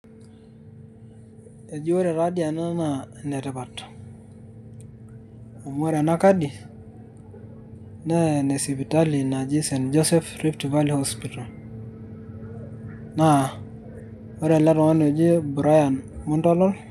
eji ore taadii ena naa enetipat, amu ore ena kadi naa ene sipitali naji, st josph rift valley hospital. ore ele tungani oji brian muntolol,